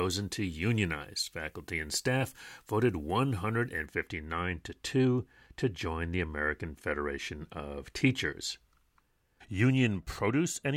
chosen to unionize. Faculty and staff voted 159 to 2 to join the American Federation of Teachers. Union produce